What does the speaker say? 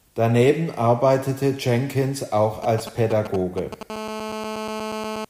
Daneben arbeitete Jenkins auch als Pädagoge.